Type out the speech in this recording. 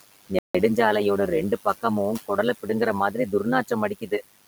நெடுஞ்சாலையோட ரெண்டு பக்கமும் குடலப் புடுங்கிற மாதிரி துர்நாற்றம் அடிக்குது!